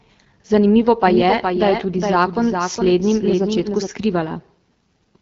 Zanimivo pa je, da je tudi zakon s slednjim na začetku skrivala.